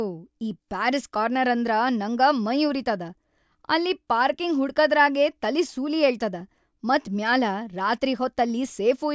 ಈ Parry's Corner ಅಂದ್ರ ನಂಗ ಮೈಯುರಿತದ. ಅಲ್ಲಿ ಪಾರ್ಕಿಂಗ್‌ ಹುಡಕದ್ರಾಗೇ ತಲಿ ಸೂಲಿ ಏಳ್ತದ ಮತ್‌ ಮ್ಯಾಲ ರಾತ್ರಿ ಹೊತ್‌ ಅಲ್ಲಿ ಸೇಫೂ